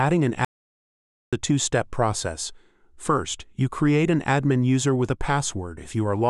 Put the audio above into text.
Adding an admin a two-step process. First, you create an admin user with a password if you are